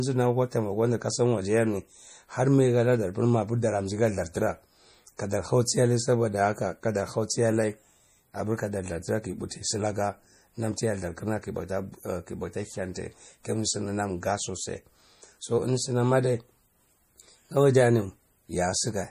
tailmako nir kasan waje yar ni, har mi hanadar apir ma pir dara mizi ka dar zlartira ka dar hausi alai soboda haka ka dar hausi alai ki putisitaka nam tiya zlarkirna ki ki bata hemti chemist nam ga sosai so eni sinam adai, kawai dai ya sika.